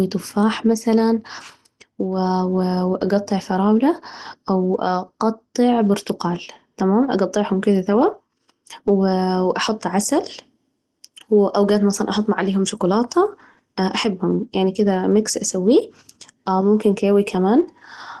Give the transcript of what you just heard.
تفاح مثلاً وأجطع فراولة أو أقطع برتقال، تمام؟ أجطعهم كذا سوا، و وأحط عسل، وأوجات مثلاً أحط عليهم شوكولاتة، أحبهم يعني كذا مكس أسويه، ممكن كيوي كمان،